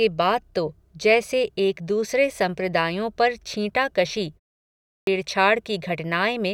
के बाद तो, जैसे एक दूसरे सम्प्रदायों पर छींटा कशी, छेड़छाड़ की घटनाएं में,